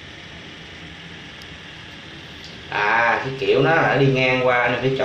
à cái kiểu nó đã đi ngang qua nên phải